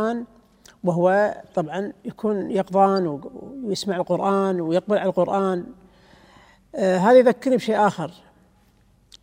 وهو طبعا يكون يقظان ويسمع القرآن ويقبل على القرآن آه هذا يذكرني بشيء آخر